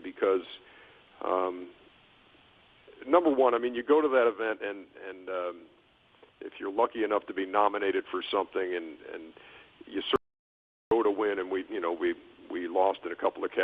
because um, number one, I mean, you go to that event and and um, if you're lucky enough to be nominated for something, and and you show to win. And we, you know, we we lost in a couple of